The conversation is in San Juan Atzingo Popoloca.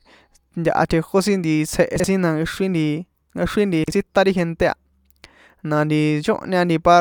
ntaha tjejó sin tsjehe sin na nkexrin nti nkexrin nti tsítan ri gente a na nchóhña parte